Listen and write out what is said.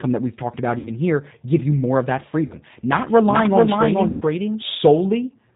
that we've talked about even here give you more of that freedom. Not relying on trading solely